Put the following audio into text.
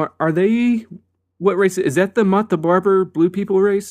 are they what race is that? The the Barber blue people race?